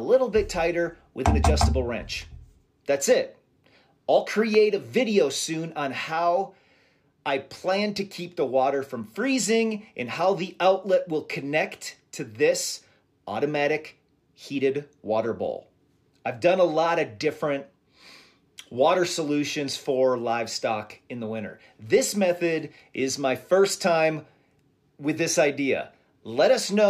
little bit tighter with an adjustable wrench. That's it. I'll create a video soon on how I plan to keep the water from freezing and how the outlet will connect to this automatic heated water bowl. I've done a lot of different water solutions for livestock in the winter. This method is my first time with this idea. Let us